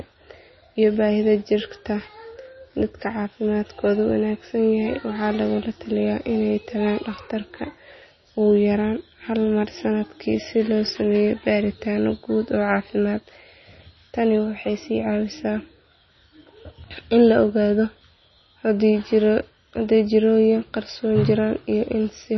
iyo bahida jiirta daadka cafimadkoda wanaagsanyaha waxa lagu la taaliya iney taagan dhakhtarka ugu yaraan hal mar sanadkii si lo sameyo baritaana guud oo cafimad taani waxey si cawisa ina la ogaado haadey jiroyin qarson jiraan iyo in sii